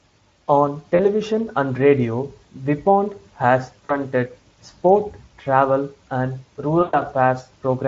On television and radio Vipond has fronted sport, travel and rural affairs